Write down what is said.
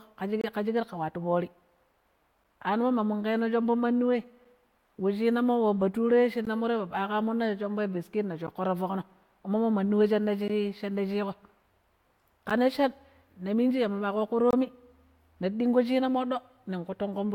ƙa sheket watu foori anomo ma muuƙeno shombo mandi wei wushinammo wu batture yo shina mure ma ɓaaƙa mannu sha shomboi biskit ni shoƙo ta foƙno mummo mandi we shineshi shine shiƙo ƙa neshan nii minji yamba ma ƙooko toomii ni ta dingo chinaa moɗɗo ning kutton ƙomburom